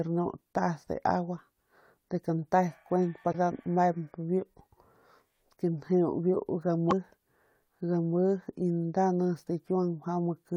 rnu tas de agua de kante pa memp biu ke njeu biu gami y nda